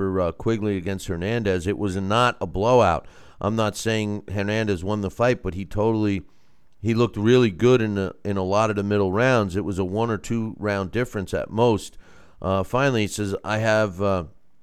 for uh, Quigley against Hernandez, it was not a blowout. I'm not saying Hernandez won the fight, but he totally he looked really good in a, in a lot of the middle rounds. It was a one or two round difference at most. Uh, finally, he says, I have uh,